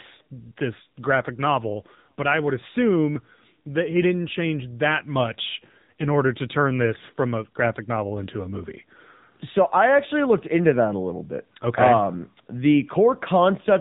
this this graphic novel but i would assume that he didn't change that much in order to turn this from a graphic novel into a movie so i actually looked into that a little bit okay um, the core concept